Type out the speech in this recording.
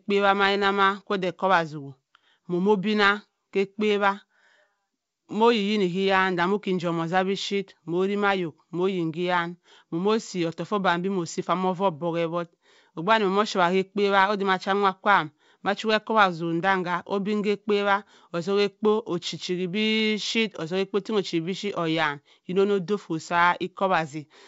ka-ekpawa mayi-nna ma kko da ekowazi awott mommo obinnah ka-akpuwa mo-oyi-yinna ke iyan da moki egom asa bipyirt mo orrimma ahok mo oyin ke iyan momo si ottoku fo daam be osi offa mo bonsi ewott ogbu wani mommo oshowa a-kpwa oda ma cua nwa kwaam ana cha e’kowasi danke obinna ka-ekpwa otzoki ekpo ochiri bipuyitt owaun onno dok fot sa ekowazi